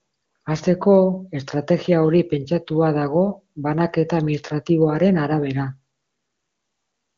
Hasteko, estrategia hori pentsatua dago banaketa administratiboaren arabera.